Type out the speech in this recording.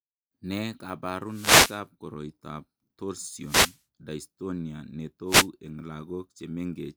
Nee kabarunoikab koroitoab Torsion dystonia netou eng' lagok chemengech?